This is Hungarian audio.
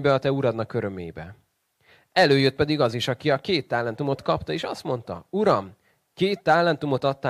be a te uradnak örömébe. Előjött pedig az is, aki a két talentumot kapta, és azt mondta, Uram, két talentumot adtál